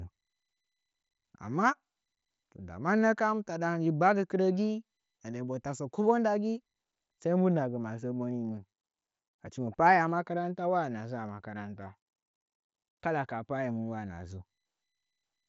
amma tɨn nda mannəkam taɗa hɨn nji bagɨ kɨrəgi nden nəbo tabə kobo ndagi sai mbu hɨna gə masə monimɨn achi mɨ pa’ai a makaranta ula hɨna dzu a makaranta kala kaha pa’ ai mɨn wa hɨna dzu